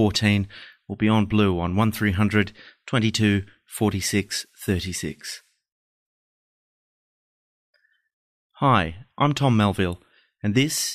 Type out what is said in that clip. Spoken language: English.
14 or Beyond Blue on 1300 22 46 36. Hi, I'm Tom Melville, and this